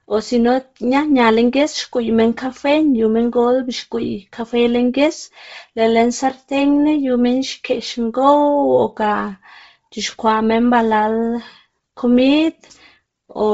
o si no ña ña lën gis xgwiꞌy minn kafena, yu minngop beꞌ xgwiꞌy kafe lën gis lëꞌ lën sartenna yu minn xkeꞌx ngow o ga c̲h̲ixkwaꞌ minn balal komid o